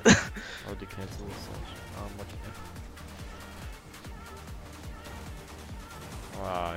I'll do cancel this. Oh, I'm watching it. Oh,